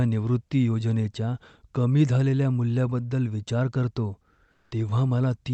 निवृत्ती योजनेच्या कमी झालेल्या मूल्याबद्दल विचार करतो तेव्हा मला